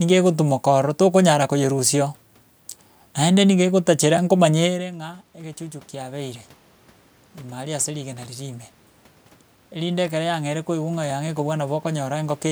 niga egotimoka ororo tokonyara koyerusio, naende niga egotachera nkomanya era ng'a egechuchu kiabeire ime aria ase rigena riria ime, erinde ekero yang'eire koigwa ng'a yang'eire kobuga nabo okonyora engoko